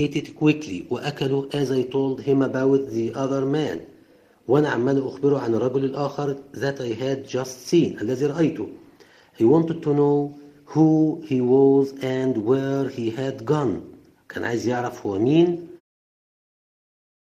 ate it quickly وأكله as I told him about the other man وأنا عمال أخبره عن الرجل الآخر that I had just seen الذي رأيته he wanted to know who he was and where he had gone كان عايز يعرف هو مين وكان رايح فين